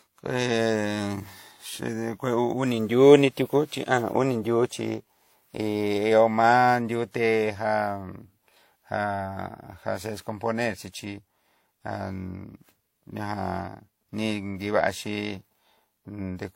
Kué chede kue hú uni nriuni tukoxi ni nrió chí ihó homan diuté jan jan jaxia descomponer xichí ñá ni nrivaxhí, nrekuxhi